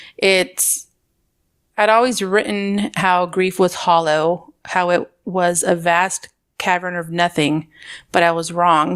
It's I'd always written how grief was hollow, how it was a vast cavern of nothing, but I was wrong.